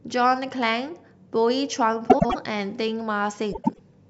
John Clang Boey Chuan Poh and Teng Mah Seng